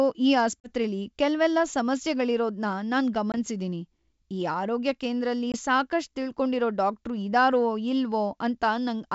ಈ ಆಸ್ಪತ್ರೆಲಿ ಕೆಲ್ವೆಲ್ಲ ಸಮಸ್ಯೆಗಳಿರೋದ್ನ ನಾನ್ ಗಮನ್ಸಿದೀನಿ. ಈ ಆರೋಗ್ಯ ಕೇಂದ್ರದಲ್ಲಿ ಸಾಕಷ್ಟ್‌ ತಿಳ್ಕೊಂಡಿರೋ ಡಾಕ್ಟ್ರು ಇದಾರೋ ಇಲ್ವೋ ಅಂತ ನಂಗ್